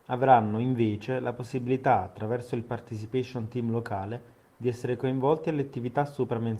Avranno, invece, la possibilità, attraverso il participation team locale, di esser coinvolti alle attività sopra